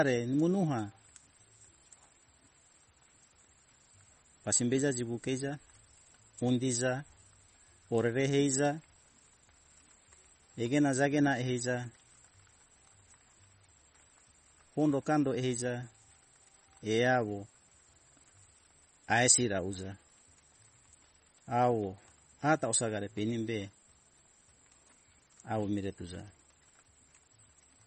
mimo noha pasim beiza jiwu keiza ondiza orere eiza pegena jagena eiza pondo kando eiza eawo aisira uza awo ata osagare penibe awo miretuja